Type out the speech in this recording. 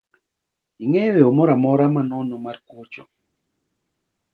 Ing'eyo yoo moro amora ma nono mar kwocho